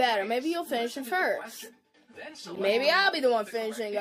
better. Maybe you'll finish it first. Maybe I'll be the one finishing